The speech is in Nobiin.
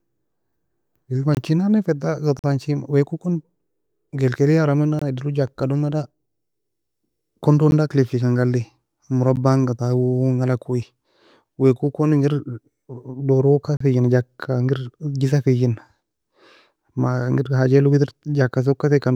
علبه enchi nan ne غطاء فتاحة enchi ، weako kon gilgeliar a mena edie log juka doumeda kondon lak lifkan galie مربي غطاء go enalag ko weako kon engir dorog oka fi gena juka engir hugisa fegina ma engir حاجة log oedir juka soka tekan